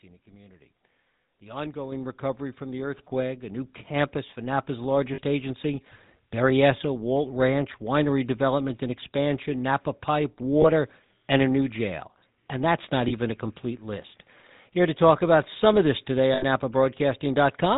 the community. The ongoing recovery from the earthquake, a new campus for Napa's largest agency, Berryessa, Walt Ranch, winery development and expansion, Napa Pipe, water, and a new jail. And that's not even a complete list. Here to talk about some of this today NapaBroadcasting.com,